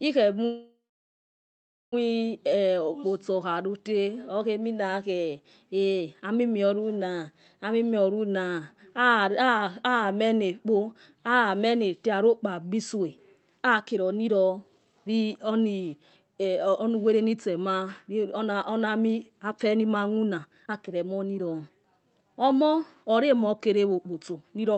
Ikhemoi okpotso okharute okhi emi nakhe amimie oruna amime oruna ha ha hamenete arokpabisue aker oniro wioni onuwerenitsema onami afenimamuo na akheremoni ror omo ore mokhere wokpotso niro